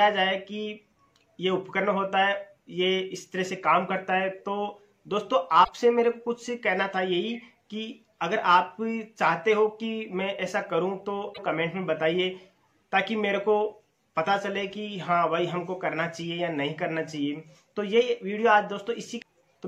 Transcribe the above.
जाए कि ये उपकरण होता है ये इस तरह से काम करता है तो दोस्तों आपसे मेरे को कुछ कहना था यही कि अगर आप चाहते हो कि मैं ऐसा करूं तो कमेंट में बताइए ताकि मेरे को पता चले कि हाँ भाई हमको करना चाहिए या नहीं करना चाहिए तो ये वीडियो आज दोस्तों इसी तो